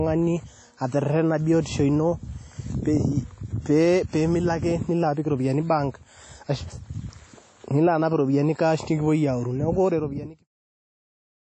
iltungani aterena biotisho ino piimilo ake nilo apik iropiyiani bank nilo anap iropiyiani cash nikipoi aapo aoru, naaku ore iropiyiani keifaa iropiyiani pee ipik